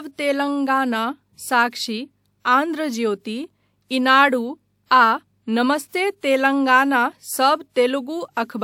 तेलंगाना, साक्षी, आन्ध्र ज्योति, ईनाडू आ नमस्ते तेलंगाना सभ तेलुगु